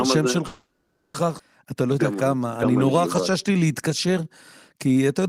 השם זה... שלך עכשיו. אתה לא יודע כמה, אני נורא לא חששתי זה. להתקשר, כי אתה